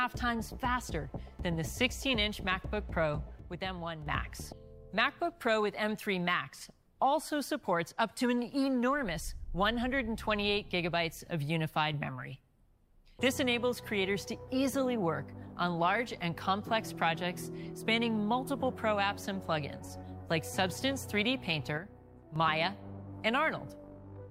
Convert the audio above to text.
half times faster than the 16-inch MacBook Pro with M1 Max. MacBook Pro with M3 Max also supports up to an enormous 128 gigabytes of unified memory. This enables creators to easily work on large and complex projects spanning multiple pro apps and plugins, like Substance 3D Painter, Maya, and Arnold.